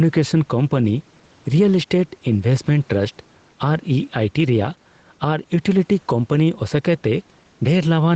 company, real estate investment trust (REIT ᱨᱮᱭᱟᱜ), ᱟᱨ utility company, ᱟᱥᱚᱠᱟᱭᱛᱮ, ᱰᱷᱮᱨ ᱞᱟᱵᱷᱟᱱ